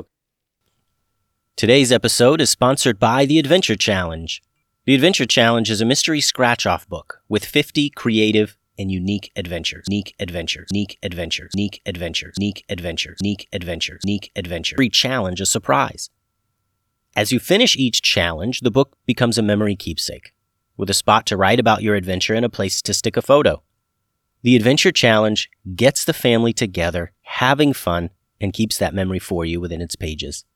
Today's episode is sponsored by the Adventure Challenge. The Adventure Challenge is a mystery scratch off book with 50 creative and unique adventures. every challenge a surprise. As you finish each challenge, the book becomes a memory keepsake, with a spot to write about your adventure and a place to stick a photo. The Adventure Challenge gets the family together, having fun, and keeps that memory for you within its pages.